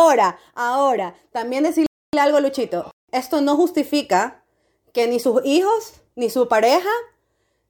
Ahora, ahora, también decirle algo, Luchito. Esto no justifica que ni sus hijos ni su pareja